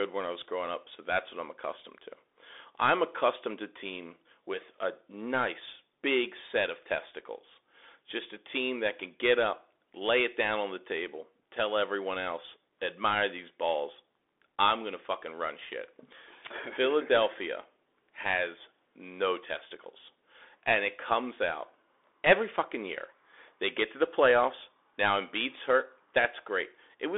good when I was growing up, so that's what I'm accustomed to. I'm accustomed to team with a nice big set of testicles. Just a team that can get up, lay it down on the table, tell everyone else, admire these balls. I'm going to fucking run shit. Philadelphia has no testicles. And it comes out every fucking year. They get to the playoffs. Now Embiid's hurt. That's great. It was